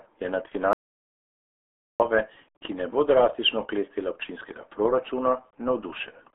je nad finančno prenove, ki ne bo drastično oklestila občinskega proračuna, navdušen.